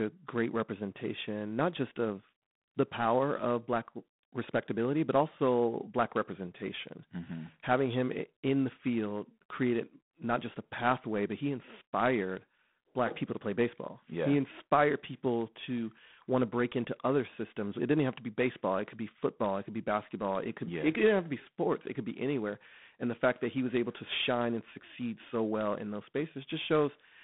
a great representation, not just of the power of Black respectability, but also Black representation. Mm-hmm. Having him in the field created not just a pathway, but he inspired black people to play baseball. Yeah. He inspired people to want to break into other systems. It didn't have to be baseball. It could be football. It could be basketball. It could yeah. it didn't have to be sports. It could be anywhere. And the fact that he was able to shine and succeed so well in those spaces just shows